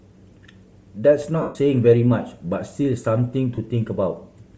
that's not saying very much but still something to think about